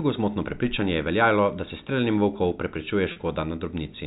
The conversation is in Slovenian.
Drugo zmotno prepričanje je veljalo, da se s streljanjem volkov preprečuje škoda na drobnici.